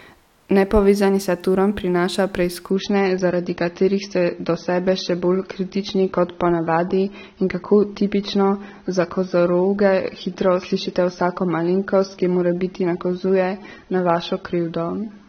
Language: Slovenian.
Nepovezani Saturn prinaša preizkušnje, zaradi katerih ste do sebe še bolj kritični kot po navadi in, kako tipično za kozoroge, hitro slišite vsako malenkost, ki morebiti nakazuje na vašo krivdo.